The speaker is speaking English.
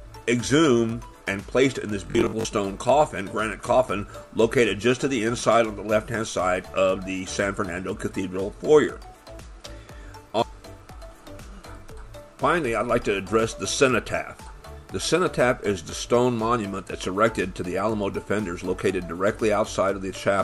exhumed and placed in this beautiful stone coffin, granite coffin, located just to the inside on the left hand side of the San Fernando Cathedral foyer. Finally, I'd like to address the cenotaph. The cenotaph is the stone monument that's erected to the Alamo defenders located directly outside of the chapel.